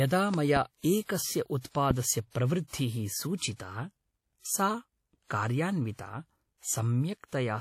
यदा मया एकस्य उत्पादस्य प्रवृद्धिः सूचिता, सा कार्यान्विता, सम्यक्तया